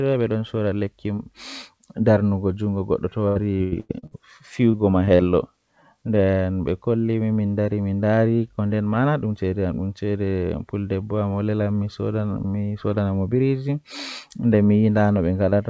nder leydi ngal ko waɗi doole. Mi yiɗi wonde e baafal heɓude laawol ngol, ko miɗo yiɗi saama sabu o waɗi jeyɗi fiɗɗi nder ngal. Ko ɗum faama sabu o waɗi waawugol, kadi mi njogii